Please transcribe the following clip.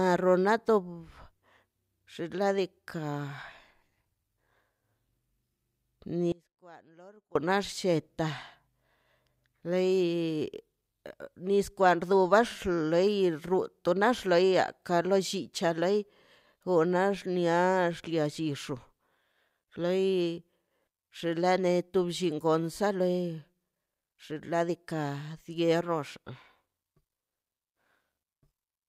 ronato xinladika nis kanax lei nis kwan dorbax in rutenax lei iaka lo llicha loi anax nia niax lyixo loi xinla neto llin gonsale xinladika dierox